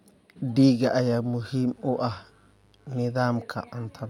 Digaag ayaa muhiim u ah nidaamka cuntada.